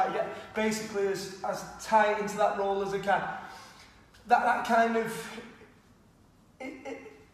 to get basically as, as tight into that roll as I can. That, that kind of it, it